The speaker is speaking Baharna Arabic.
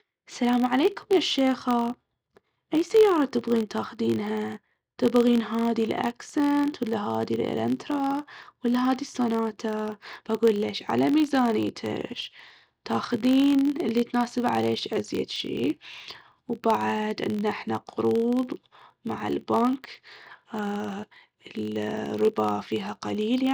السلام عليكم يا الشيخة، أي سيارة تبغين تاخذينها؟ تبغين هاذي الـ"أكسنت" ولا هاذي الـ"إلانترا" ولا هاذي الـ"سوناتا"؟ باقول ليش على ميزانيتش تاخذين اللي يناسب عليش أزيد شي. وبعد عندنا احنا قروض مع البنك أمم الربا فيها قليل